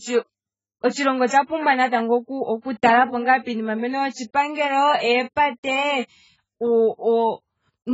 otshi longo otsha pumbwa natango oku talapo ngaa pinima mbyono yotshipangelo, eepte,